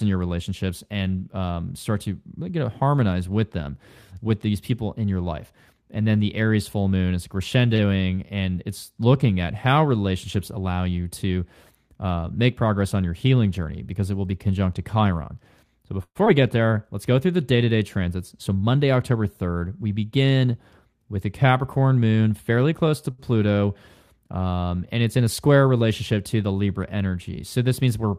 in your relationships, and um, start to get harmonize with them, with these people in your life. And then the Aries full moon is crescendoing, and it's looking at how relationships allow you to uh, make progress on your healing journey because it will be conjunct to Chiron. So before we get there, let's go through the day-to-day transits. So Monday, October 3rd, we begin with a Capricorn moon fairly close to Pluto. Um, and it's in a square relationship to the Libra energy. So this means we're